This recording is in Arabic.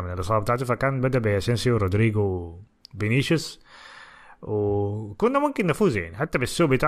من الاصابه بتاعته فكان بدا باسينسيو رودريجو بينيشيوس وكنا ممكن نفوز يعني حتى بالسوق بتاعنا